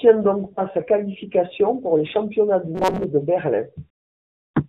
donc pas sa qualification pour les Championnats du monde de Berlin.